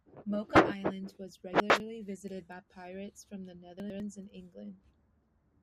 Mocha Island was regularly visited by pirates from the Netherlands and England.